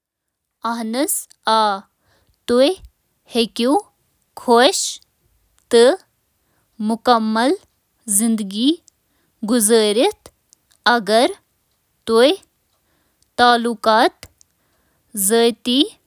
اصلی خوابن حٲصل کرنہٕ بغٲر چھِ اکھ پوٗرٕ زندگی گزارٕنۍ بالکل ممکن، تِکیازِ تکمیل ہیٚکہِ مختلف ذٔریعو پیٚٹھٕ یِتھ کٔنۍ زَن مضبوط تعلقات، بامعنی کٲم، ذٲتی